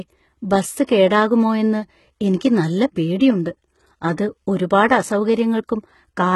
bus കേടാകുമോയെന്ന് എനിക്ക് നല്ല പേടിയുണ്ട് ; അത് ഒരുപാട് അസൗകര്യങ്ങൾക്കും